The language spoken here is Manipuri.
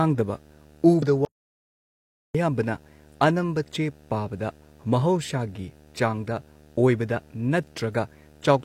ꯇꯥꯡꯗꯕ ꯎꯕꯗ ꯋꯥꯕꯥ ꯑꯌꯥꯝꯕꯅ ꯑꯅꯝꯕ ꯆꯦ ꯄꯥꯕꯗ ꯃꯍꯧꯁꯥꯒꯤ ꯆꯥꯡꯗ ꯑꯣꯢꯕꯗ ꯅꯠꯇ꯭ꯔꯒ